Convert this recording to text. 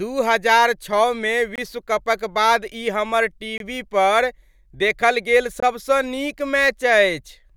दू हजार छओ मे विश्व कपक बाद ई हमर टीवी पर देखल गेल सबसँ नीक मैच अछि।